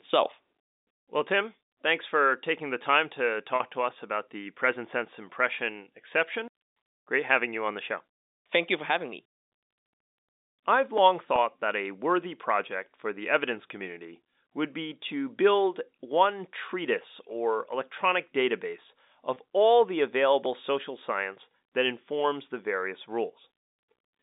itself. Well, Tim, thanks for taking the time to talk to us about the present sense impression exception. Great having you on the show. Thank you for having me. I've long thought that a worthy project for the evidence community would be to build one treatise or electronic database of all the available social science that informs the various rules.